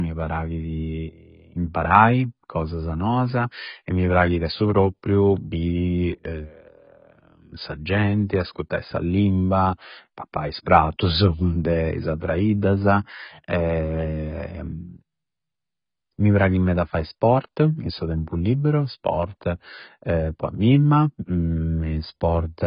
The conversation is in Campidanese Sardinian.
Mi praghidi imparai cosasa noasa e mi praghidi a su propriu biri sa genti e ascuttai sa limba, pappai is prattusu de is attra iddasa. Mi praghi meda fai sport in su tempu liberu, sport po a mimma e sport